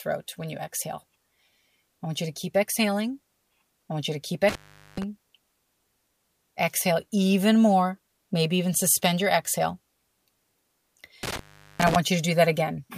throat when you exhale. I want you to keep exhaling. I want you to keep exhaling. Exhale even more, maybe even suspend your exhale. want you to do that again.